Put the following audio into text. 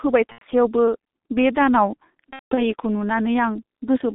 होबाय थासेयावबो बे दानाव दावगायैखौ नुनानै आं गोसो